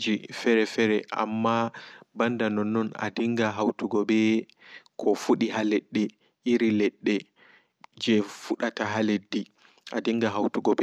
ji fere amma ɓanda nonno adinga hautugo ɓe kofudi ha ledde iri ledde jei fudata ha leddi adinga hautugo ɓe